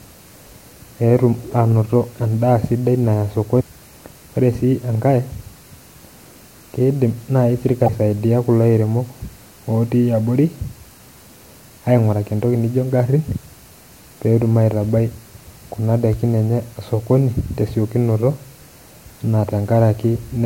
peetum anoto endaa sidai naya sokoni ore sii enkae kidim naaji sirkali aisaidia kulo airemok otii abori aing'uraki entoki nijio ingarrin petum aitabai kuna daikin enye sokoni tesiokinoto naa tenkarake